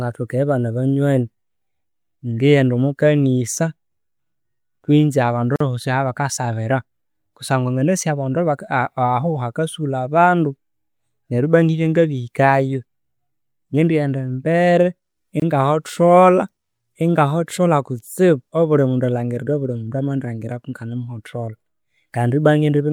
ngathoka eribana abanywani, ngighenda omwa kanisa kwinzi abandu bosi ahabakasabira. Kusangwa nganasi ahabandu bakasa aho hakisulha abandu neryo ibwa ngibya ngabirihikayo, ngendighenda emberere, ingahatholha ingahatholha kutsibuobulimundu erilhangira indi amalingira ku ngabiri hatholha. Kandi ibwa ngendibya